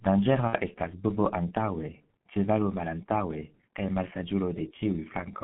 Danĝera estas bovo antaŭe, ĉevalo malantaŭe, kaj malsaĝulo de ĉiuj flankoj.